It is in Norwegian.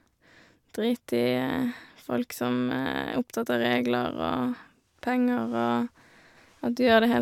Drit i folk som er opptatt av regler og penger og at du gjør det